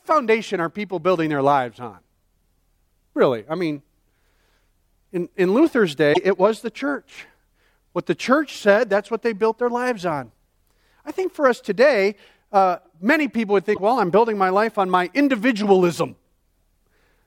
foundation are people building their lives on? Really, I mean, in, in Luther's day, it was the church. What the church said, that's what they built their lives on. I think for us today, uh, many people would think, well, I'm building my life on my individualism.